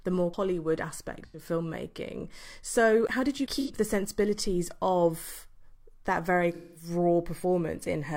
the more Hollywood aspect filmmaking. So, how did you keep the sensibilities of that very raw performance in